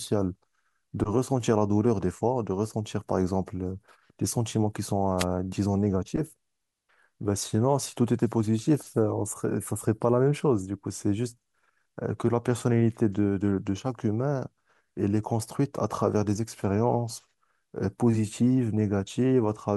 cruciale de ressentir la douleur des fois, de ressentir, par exemple, euh, des sentiments qui sont, euh, disons, négatifs. Ben sinon, si tout était positif, euh, on serait, ça serait pas la même chose. Du coup, c'est juste euh, que la personnalité de, de, de chaque humain, elle est construite à travers des expériences euh, positives, négatives, à travers,